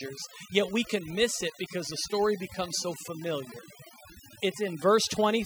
yet we can miss it because the story becomes so familiar. It's in verse